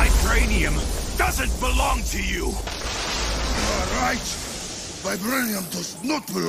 Vibranium doesn't belong to you! Right. Vibranium does not belong